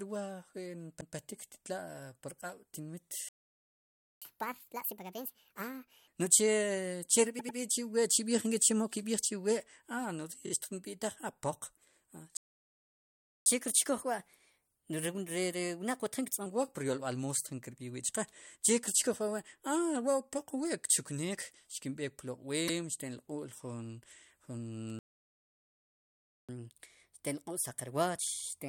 no'jriwa npetik tetla' pur q'ab'tinmit b'aar tla'sipakapense a no'j che rb'i'chi' wu wee chib'iij ink'i chemo kib'iij chu wu wee a no'j rii xtib'itaaj poq a chekirchkuj k'wa' a noj ri ri wnaq tjin ktz'omwook pur yolb'al moos tjin kirb'iij wi' chqe che kirchkuj ajwi' aa wa' wu poq wuwee kchuknik xkib'eek ploq'weem xtin lq'u'l jun jun jun saq rwooch xtin